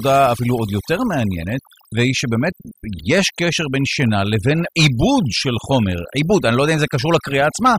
אפילו עוד יותר מעניינת, והיא שבאמת יש קשר בין שינה לבין עיבוד של חומר. עיבוד, אני לא יודע אם זה קשור לקריאה עצמה,